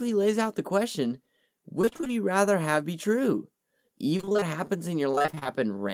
lays out the question which would you rather have be true? Evil that happens in your life happen